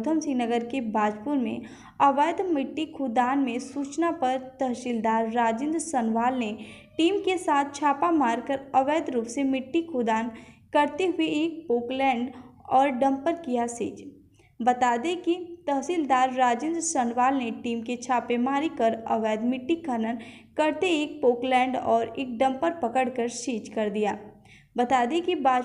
उधम सिंह नगर के बाजपुर में अवैध मिट्टी खुदान में सूचना पर तहसीलदार राजेंद्र सनवाल ने टीम के साथ छापा मारकर अवैध रूप से मिट्टी खुदान करते हुए एक पोकलैंड और डंपर किया सीज बता दें कि तहसीलदार राजेंद्र सनवाल ने टीम की छापेमारी कर अवैध मिट्टी खनन करते एक पोकलैंड और एक डंपर पकड़कर सीज कर दिया बता दें कि बाजपुर